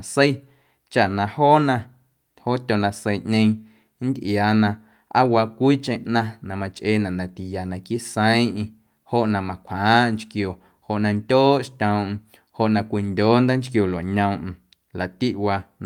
tyonasei chaꞌ na joona joo tyonaseiꞌñeeⁿ nntꞌiaana aa waa cwiicheⁿ ꞌnaⁿ na machꞌeenaꞌ na tiya naquiiꞌ seiiⁿꞌeiⁿ joꞌ na mcwjaaⁿꞌaⁿ nchquio, joꞌ na ndyooꞌ xtyoomꞌm, joꞌ na cwindyoo ndaanchquio lueꞌñoomꞌm laꞌtiꞌwaa